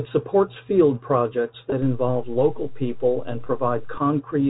supports field projects that involve local people and provide concrete